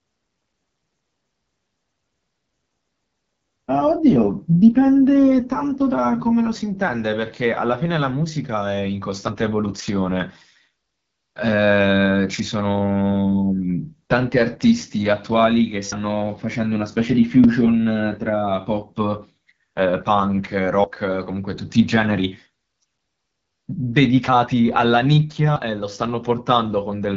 Ah, oddio, dipende tanto da come lo si intende, perché alla fine la musica è in costante evoluzione. Eh, ci sono mh, tanti artisti attuali che stanno facendo una specie di fusion eh, tra pop, eh, punk, rock, eh, comunque tutti i generi dedicati alla nicchia e lo stanno portando con delle